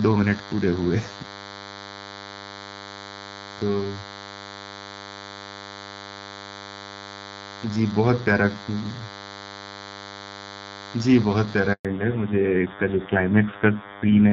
दो मिनट पूरे हुए तो जी बहुत प्यारा जी बहुत प्यारा एंड है मुझे इसका जो क्लाइमेक्स का सीन है